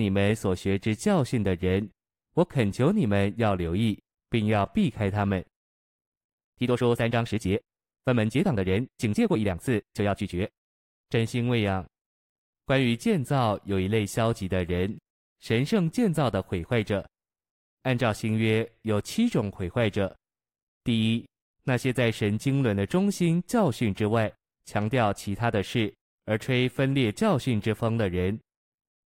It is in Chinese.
你们所学之教训的人，我恳求你们要留意，并要避开他们。《提多书》三章十节，分门结党的人，警戒过一两次，就要拒绝。真心喂养。关于建造有一类消极的人，神圣建造的毁坏者。按照新约，有七种毁坏者：第一，那些在神经纶的中心教训之外强调其他的事而吹分裂教训之风的人；